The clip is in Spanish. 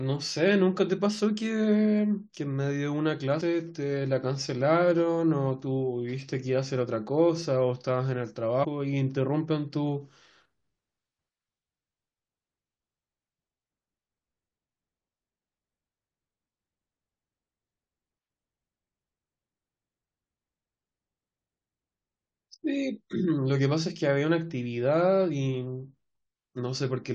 No sé, ¿nunca te pasó que, que en medio de una clase te la cancelaron o tú viste que ibas a hacer otra cosa o estabas en el trabajo y interrumpen tu... Sí, lo que pasa es que había una actividad y no sé por qué